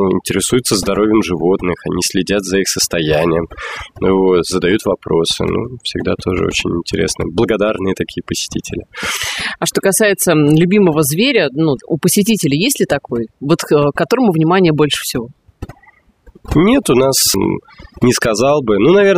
интересуются здоровьем животных, они следят за их состоянием, вот, задают вопросы. Ну, всегда тоже очень интересно. Благодарные такие посетители. А что касается любимого зверя, ну, у посетителей есть ли такой, вот к э, которому внимание больше всего? Нет, у нас не сказал бы. Ну, наверное,